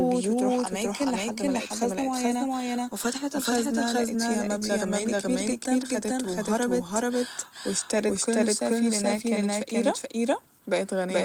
بيوت وتروح أماكن لحد ما لقت خزنة معينة وفتحت الخزنة لقت فيها مبلغ مالي كبير جدا خدته وهربت واشترت كل اللي نفسها فيه لإنها كانت فقيرة بقت